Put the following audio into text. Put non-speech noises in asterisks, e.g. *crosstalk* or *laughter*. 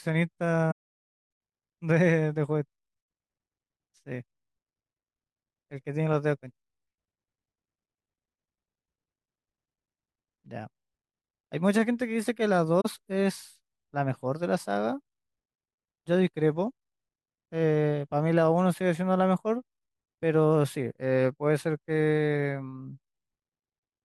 coleccionista *laughs* de, de juguetes. Sí, el que tiene los dedos. con- Ya. Hay mucha gente que dice que la 2 es la mejor de la saga. Yo discrepo. Eh, para mí la uno sigue siendo la mejor. Pero sí, eh, puede ser que... mm,